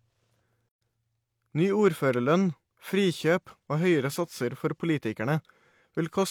Ny ordførerlønn, frikjøp og høyere satser for politikerne, vil